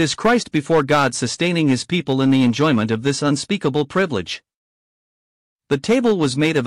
is Christ before God sustaining His people in the enjoyment of this unspeakable privilege. The table was made of